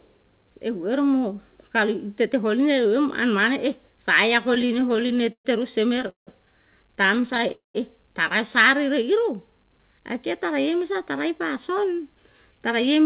ehu eru mo kalu i tete holine leu'em an mane saya holine holine teru semero tamsa tarae sare reiru aitia taraim tarai pason, taraye